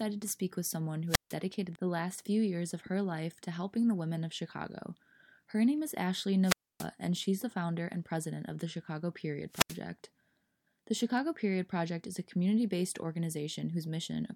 decided to speak with someone who dedicated the last few years of her life to helping the women of Chicago. Her name is Ashley and she's the founder and president of the Chicago Period Project. The Chicago Period Project is a community based organization whose mission,